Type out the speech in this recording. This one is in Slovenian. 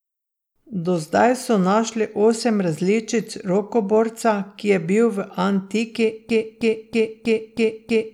Do zdaj so našli osem različic rokoborca, ki je bil v antiki